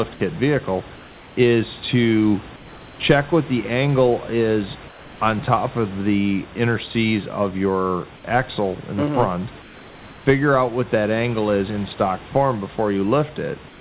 lift kit vehicle is to check what the angle is on top of the inner C's of your axle in the mm-hmm. front, figure out what that angle is in stock form before you lift it,